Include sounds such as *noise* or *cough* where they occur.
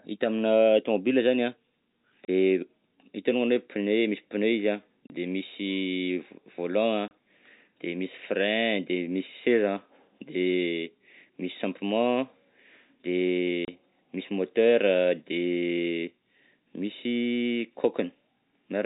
*hesitation* hita aminà tômôbilina zany an, de hita alongany hoe pneu, misy pneu izy an, de misy volant de misy frein, de misy seza an, de *hesitation* misy champement, de misy moteur, de misy *hesitation* coqueny